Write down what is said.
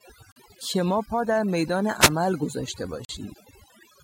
که ما پا در میدان عمل گذاشته باشیم